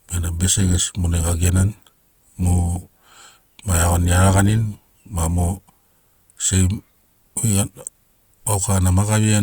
Benamo bese gesi monai ga genani mo ma iagoni e laganini seim vei- ga, gaukarana ma ga veiani